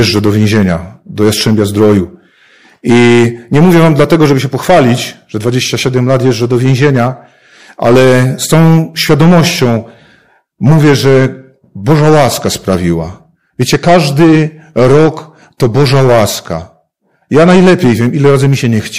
jeżdżę do więzienia, do Jastrzębia Zdroju. I nie mówię wam dlatego, żeby się pochwalić, że 27 lat jeżdżę do więzienia, ale z tą świadomością mówię, że Boża łaska sprawiła. Wiecie, każdy rok to Boża łaska. Ja najlepiej wiem, ile razy mi się nie